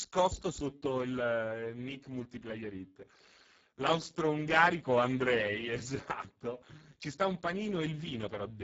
nascosto sotto il uh, nick multiplayer hit. L'austro-ungarico Andrei, esatto. Ci sta un panino e il vino però